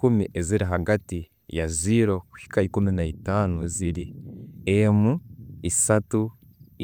ekuumi ezirihagati yaziro kwiika haikumi naitano ziri, emu, esatu,